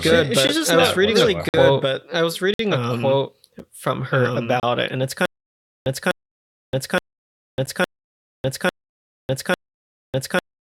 she she's just not really good. But I was reading a quote um, from her about it, and it's kind